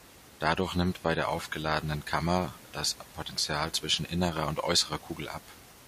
Dadurch nimmt bei der aufgeladenen Kammer das Potenzial zwischen innerer und äußerer Kugel ab.